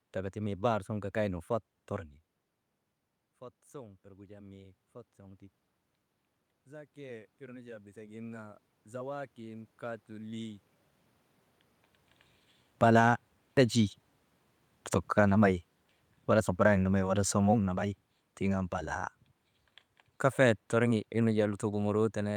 Taka ti mii baar suŋ gagaynu fot torŋi, fot suŋ wirgu jaa mii fot zoŋti, zaakiyee irnu jaa bitak gin naa zawaakin kaa lolii balaa enjii lutok kaa nambay wala sukuraayek nambay wala sumuk nambay, tiŋ an balaa, kefeyet turŋi irnu jaa, lutok gu muruu tenee